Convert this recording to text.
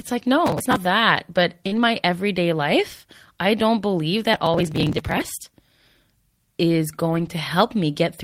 it's like, no, it's not that. But in my everyday life, I don't believe that always being depressed is going to help me get